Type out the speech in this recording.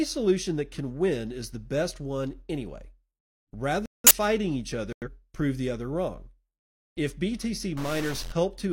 solution that can win is the best one anyway. Rather fighting each other, prove the other wrong. If BTC miners help to